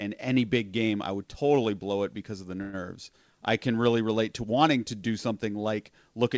and any big game, I would totally blow it because of the nerves. I can really relate to wanting to do something like look at